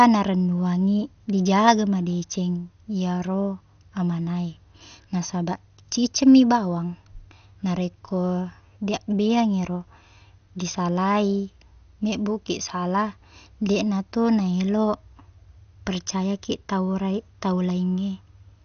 narennuangngi dijaga madeceng iyaro amana e nasabaq cicengmi bawang narekko diabbeangngiro disalai mebbuqkiq sala deqna tu naeloq percayakiq tau raiq- tau laing e